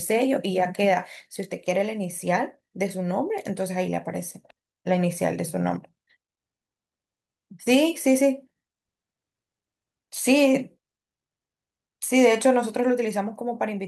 sello y ya queda. Si usted quiere la inicial de su nombre, entonces ahí le aparece la inicial de su nombre. Sí, sí, sí. Sí, Sí, de hecho nosotros lo utilizamos como para